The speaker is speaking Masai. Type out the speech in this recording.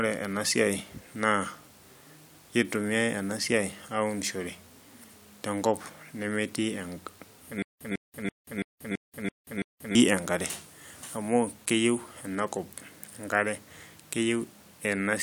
Ore ena siai naa keitumiyai ena siai aunishore te nkop enkare amuu keyeu enakop inkare, keyeu ena